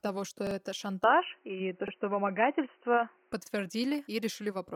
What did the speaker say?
того, что это шантаж и то, что вымогательство, подтвердили и решили вопрос.